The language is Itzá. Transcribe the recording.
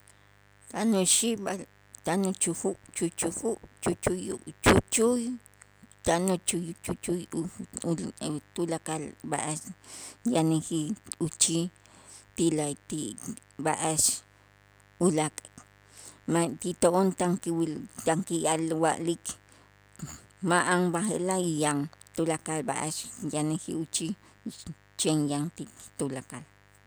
Tan uxi b'a tan inchufu chuchufu chuchuyu' chuchuy tan uchuy chuchuy tulakal b'a'ax yanäjij, uchij ti la'ayti' b'a'ax ulaak' ma' tito'on tan kiwil tan ki'al wa'lik ma'an b'aje'laj yan tulakal b'a'ax yanäjij uchij chen yan ti tulakal.